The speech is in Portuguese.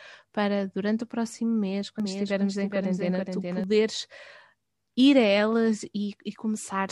para durante o próximo mês, quando estivermos em quarentena, tu poderes ir a elas e, e começares